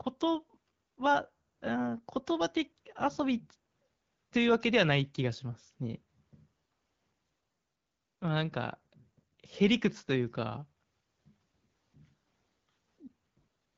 言葉、うん、言葉的遊びというわけではない気がしますね。まあ、なんか、へりくつというか、